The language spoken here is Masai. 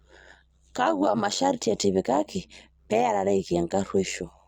Kakua masharti etipikaki pee earareki enkaruosho